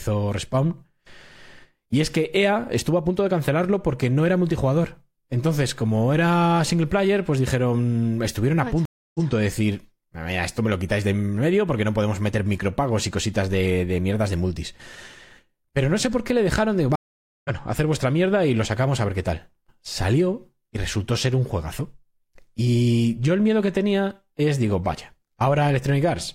hizo Respawn. Y es que EA estuvo a punto de cancelarlo porque no era multijugador. Entonces, como era single player, pues dijeron, estuvieron a punto de decir, Ah, esto me lo quitáis de en medio porque no podemos meter micropagos y cositas de, de mierdas de multis. Pero no sé por qué le dejaron, digo, bueno, hacer vuestra mierda y lo sacamos a ver qué tal. Salió y resultó ser un juegazo. Y yo el miedo que tenía es, digo, vaya, ahora Electronic Arts